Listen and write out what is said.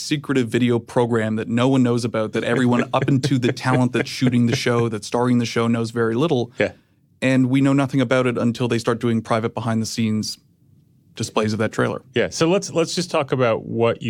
secretive video program that no one knows about, that everyone up into the talent that's shooting the show, that's starring the show, knows very little. Yeah and we know nothing about it until they start doing private behind the scenes displays of that trailer. Yeah, so let's let's just talk about what you